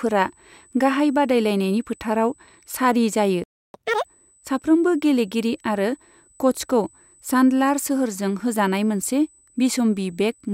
गाहाय बादायलायनायनि फोथाराव सारि जायो आरो साफ्रोमबो गेलेगिरि आरो क'चखौ चान्डलार सोहोरजों होजानाय मोनसे बिसम्बि बेग